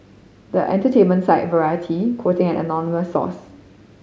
but entertainment site Variety quoting an anonymous source